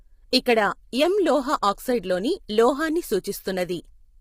ఇక్కడ ఎమ్ లోహఆక్సైడులోని లోహాన్ని సూచిస్తున్నది.